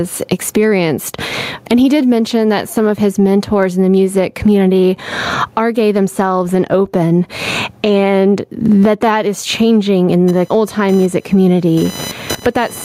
experienced. And he did mention that some of his mentors in the music community are gay themselves and open and that that is changing in the old time music community. But that